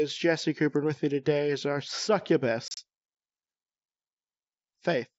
is Jesse Cooper, and with me today is our succubus, Faith.